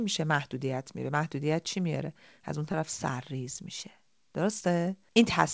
میشه محدودیت میره محدودیت چی میاره از اون طرف سرریز میشه درسته این تصویر